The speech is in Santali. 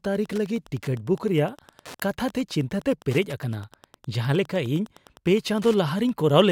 ᱛᱟᱹᱨᱤᱠᱷ ᱞᱟᱹᱜᱤᱫ ᱴᱤᱠᱤᱴ ᱵᱩᱠ ᱨᱮᱭᱟᱜ ᱠᱟᱛᱷᱟᱛᱮ ᱪᱤᱱᱛᱟᱹ ᱛᱮ ᱯᱮᱨᱮᱡ ᱟᱠᱟᱱᱟ ᱡᱟᱦᱟᱸᱞᱮᱠᱟ ᱤᱧ ᱓ ᱪᱟᱸᱫᱚ ᱞᱟᱦᱟ ᱨᱮᱧ ᱠᱚᱨᱟᱣ